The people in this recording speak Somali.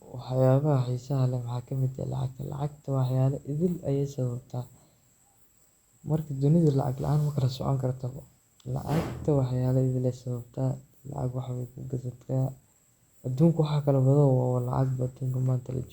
Waxyalaha xeesaha leeh maxawaye lacag , lacagta waxaya etheel Aya sababtaa marka dunitha lacga laan magala soconi kartoo lacagta waxayala etheel Aya sababtaa lacaga waxa gathataa aduunka waxkalawathoo wa lacag manta la